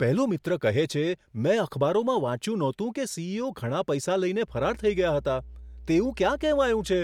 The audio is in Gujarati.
પહેલો મિત્ર કહે છે, મેં અખબારોમાં વાંચ્યું ન હતું કે સી.ઇ.ઓ. ઘણા પૈસા લઈને ફરાર થઈ ગયા હતા. તેવું ક્યાં કહેવાયું છે?